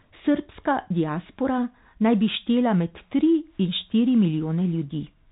Srbska diaspora naj bi štela med tri in štiri milijone ljudi.